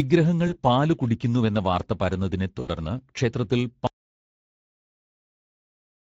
വിഗ്രഹങ്ങൾ പാലു കുടിക്കുന്നുവെന്ന വാർത്ത പരന്നതിനെ തുടർന്ന് ക്ഷേത്രത്തിൽ